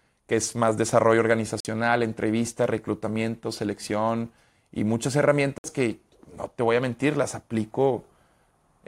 que es más desarrollo organizacional, entrevista, reclutamiento, selección y muchas herramientas que, no te voy a mentir, las aplico